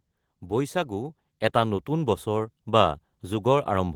বৈসাগু এটা নতুন বছৰ বা যুগৰ